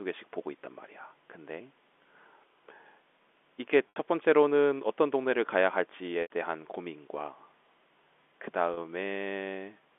개씩 보고 있단 말이야. 근데 이게 첫 번째로는 어떤 동네를 가야 할지에 대한 고민과 그 다음에